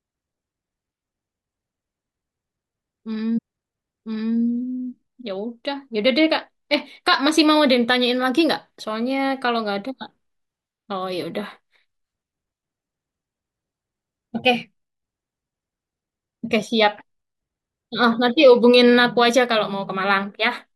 Hmm, ya udah, ya udah deh, Kak. Eh, Kak masih mau ada yang ditanyain lagi nggak? Soalnya kalau nggak ada, Kak. Oh, ya udah. Oke, Oke, siap. Ah, nanti hubungin aku aja kalau mau ke Malang, ya.